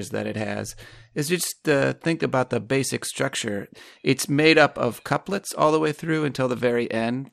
that it has is just to think about the basic structure. It's made up of couplets all the way through until the very end.